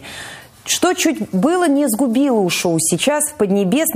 Что чуть было не сгубило у шоу, сейчас в Поднебесной